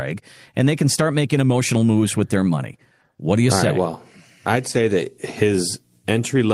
Greg, and they can start making emotional moves with their money. What do you All say? Right, well, I'd say that his entry